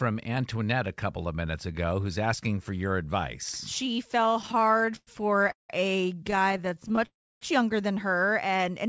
from Antoinette a couple of minutes ago who's asking for your advice. She fell hard for a guy that's much younger than her and ended